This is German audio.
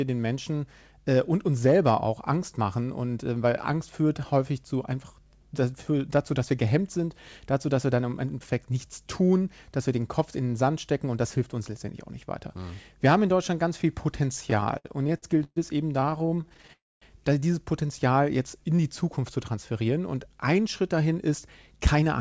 wir den Menschen äh, und uns selber auch Angst machen und äh, weil Angst führt häufig zu einfach dafür, dazu, dass wir gehemmt sind, dazu, dass wir dann im Endeffekt nichts tun, dass wir den Kopf in den Sand stecken und das hilft uns letztendlich auch nicht weiter. Mhm. Wir haben in Deutschland ganz viel Potenzial und jetzt gilt es eben darum, dieses Potenzial jetzt in die Zukunft zu transferieren und ein Schritt dahin ist, keine